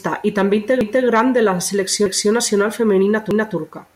i també integrant de la selecció nacional femenina turca.